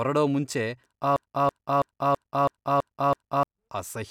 ಹೊರಡೋ ಮುಂಚೆ ಆ